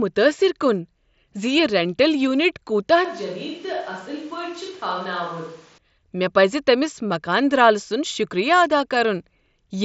متاثر کن ز یہ رینٹل یونٹ کوتاہ جدید تہٕ اصل پٲٹھۍ چھ تھاونہٕ آمت۔ مےٚ پزِ تٔمس مکان درالہٕ سند شکریہ ادا کرن